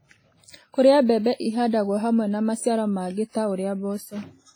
kũrĩa mbembe ihandagwo hamwe na maciaro mangĩ ta ũrĩa mboco,